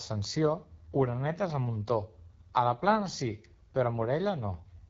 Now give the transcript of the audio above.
l'Ascensió, orenetes a muntó; a la Plana sí, però a Morella no.